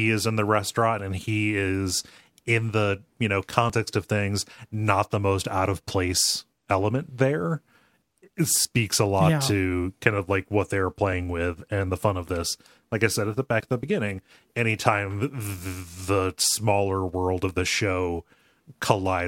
is in the restaurant and he is in the you know context of things not the most out of place element there it speaks a lot yeah. to kind of like what they're playing with and the fun of this like i said at the back at the beginning anytime the, the smaller world of the show collides